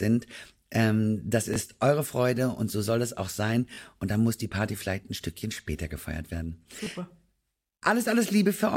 sind. Ähm, das ist eure Freude und so soll es auch sein. Und dann muss die Party vielleicht ein Stückchen später gefeiert werden. Super. Alles, alles Liebe für